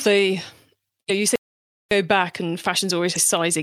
the you say go back and fashion's always this sizing